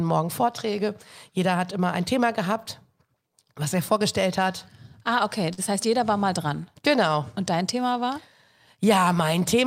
Morgen Vorträge. Jeder hat immer ein Thema gehabt, was er vorgestellt hat. Ah, okay. Das heißt, jeder war mal dran. Genau. Und dein Thema war? Ja, mein Thema